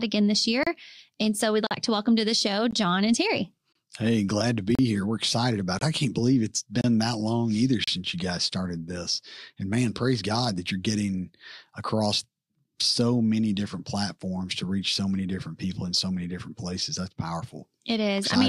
again this year. And so we'd like to welcome to the show John and Terry. Hey, glad to be here. We're excited about it. I can't believe it's been that long either since you guys started this. And man, praise God that you're getting across so many different platforms to reach so many different people in so many different places. That's powerful. It is. Excited. I